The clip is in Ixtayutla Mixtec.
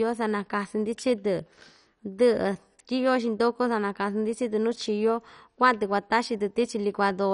sanakasun‑ndi chii‑tɨ ndɨꞌɨ tyiꞌyo xindoko sanakasun‑ndi chii‑tɨ nuu chio kuaꞌan‑tɨ kuataxin‑tɨ tichi licuadora